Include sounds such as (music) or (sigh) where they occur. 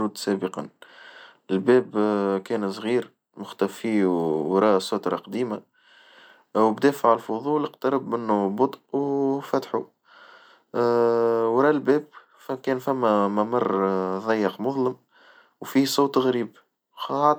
سابقًا الباب (hesitation) كان صغير مختفي وراء سترة قديمة وبدافع الفضول اقترب منه ببطئ وفتحه، (hesitation) ورا الباب فكان ثما ممر (hesitation) ضيق مظلم وفي صوت غريب هاد